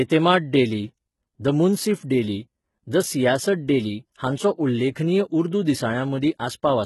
Etemaad daily, the Munsif daily, the Siasat daily हांचो उल्लेखनीय उर्दू दिसाळ्यां मदीं आसपाव